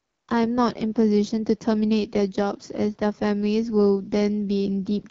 I am not in a position to terminate their jobs as their families will then be in deep